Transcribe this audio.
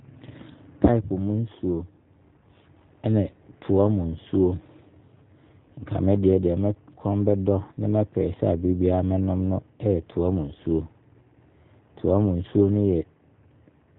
Pipe mu nsuo ɛne toa mu nsuo nka me deɛ, deɛ nkɔn bɛdɔ na mɛpɛ sɛ abrɛ biara nka mɛnom ne ɛyɛ toa mu nsuo. Toa mu nsuo no yɛ